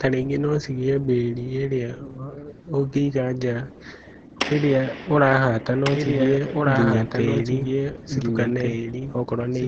Ta rĩngĩ no cigĩe mbĩri ĩrĩa ũngĩiga nja ĩrĩa ũrahata no cigĩe nginya tĩri citukane okorwo nĩ